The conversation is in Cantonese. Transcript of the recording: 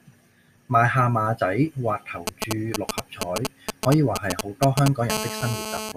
買下馬仔或投注六合彩可以話係好多香港人的生活習